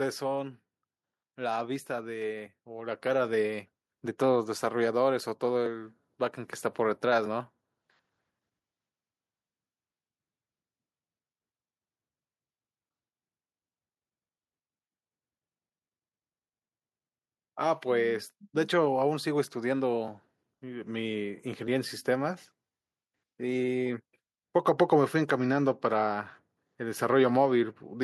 ustedes son... la vista de o la cara de, de todos los desarrolladores o todo el backend que está por detrás, ¿no? Ah, Mm. pues, de hecho, aún sigo estudiando mi mi ingeniería en sistemas y poco a poco me fui encaminando para el desarrollo móvil,